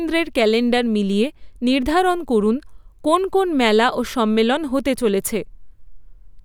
Calendar মিলিয়ে নির্ধারণ করুন কোন কোন মেলা ও সম্মেলন হতে চলেছে।